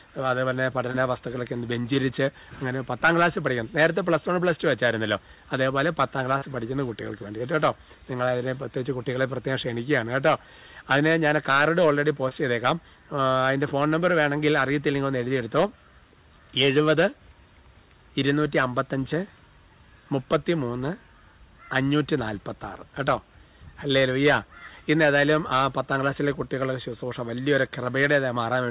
അതേപോലെ തന്നെ പഠന വസ്തുക്കളൊക്കെ ഒന്ന് ബെഞ്ചിരിച്ച് അങ്ങനെ പത്താം ക്ലാസ് പഠിക്കണം നേരത്തെ പ്ലസ് വൺ പ്ലസ് ടു വെച്ചായിരുന്നല്ലോ അതേപോലെ പത്താം ക്ലാസ് പഠിക്കുന്ന കുട്ടികൾക്ക് വേണ്ടി കേട്ടോ നിങ്ങളതിനെ പ്രത്യേകിച്ച് കുട്ടികളെ പ്രത്യേകം ക്ഷണിക്കുകയാണ് കേട്ടോ അതിന് ഞാൻ കാർഡ് ഓൾറെഡി പോസ്റ്റ് ചെയ്തേക്കാം അതിൻ്റെ ഫോൺ നമ്പർ വേണമെങ്കിൽ അറിയത്തില്ലെങ്കിൽ ഒന്ന് എഴുതിയെടുത്തോ എഴുപത് ഇരുന്നൂറ്റി അമ്പത്തഞ്ച് മുപ്പത്തി മൂന്ന് അഞ്ഞൂറ്റി നാൽപ്പത്താറ് കേട്ടോ അല്ലേ ലോയ്യ ഇന്ന് ഏതായാലും ആ പത്താം ക്ലാസ്സിലെ കുട്ടികളുടെ ശുശ്രൂഷ വലിയൊരു കൃപയുടേതായി മാറാൻ